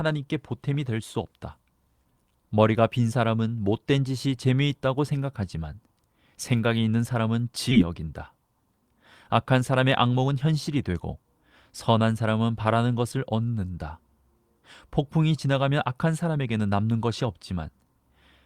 하나님께 보탬이 될 수 없다. 머리가 빈 사람은 못된 짓이 재미있다고 생각하지만 생각이 있는 사람은 지혜를 여긴다. 악한 사람의 악몽은 현실이 되고 선한 사람은 바라는 것을 얻는다. 폭풍이 지나가면 악한 사람에게는 남는 것이 없지만